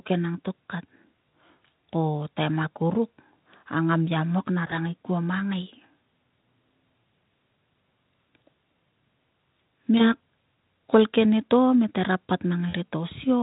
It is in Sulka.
ruk enangtok kat ko o taim akuruk a ngam yamok nera ngai kuo ma ngai kat. Miak kol anietto miak pat me rieto si o